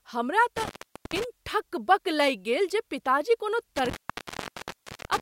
हमरा ठकबक लागि गेल जे पिताजी कोनो